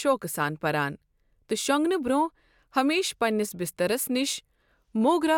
شوقہٕ سان پران تہٕ شۄنٛگنہٕ برٛونٛہہ ہمیشہٕ پنٛنس بسترس نِش موگرا